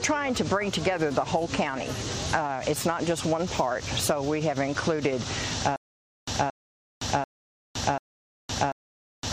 trying to bring together the whole county. Uh, it's not just one part, so we have included um,